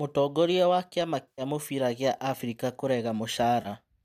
Mũtongoria wa kĩ ama a mũbira gĩ a Afrika kũrega mũcara.